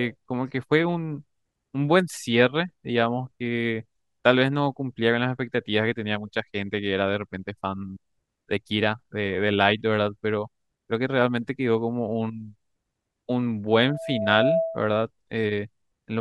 como que fue un, un buen cierre, digamos, que tal vez no cumplía con las expectativas que tenía mucha gente que era de repente fan de Kira, de, de Light, ¿verdad? Pero creo que realmente quedó como un, un buen final, ¿verdad? Eh, en lo